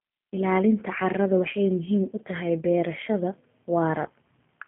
Ilaalinta carrada waxay muhiim u tahay beerashada waara.